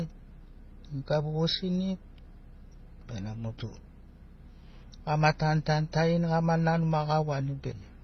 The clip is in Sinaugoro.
ga gabu gosini bena motu gama tanutanu tarini gama nanu maki ga wani be